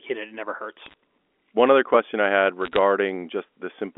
dedicated it never hurts one other question i had regarding just the simple